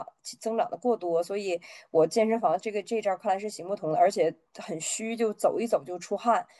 增长的过多，所以我健身房这个这招看来是行不通的，而且很虚，就走一走就出汗，